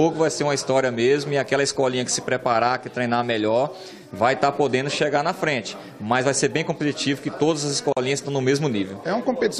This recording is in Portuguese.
vai ser uma história mesmo e aquela escolinha que se preparar, que treinar melhor, vai estar tá podendo chegar na frente. Mas vai ser bem competitivo que todas as escolinhas estão no mesmo nível. É uma competição